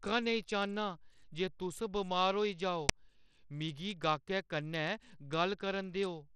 नेईंं चाह्न्नां जे तुस बमार होई जाओ। मिगी गाह्कै कन्नै गल्ल करन देओ ।